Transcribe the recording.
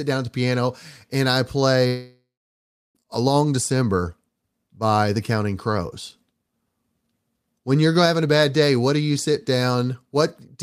down at the piano and I play A Long December by the Counting Crows. When you're having a bad day, what do you sit down? What do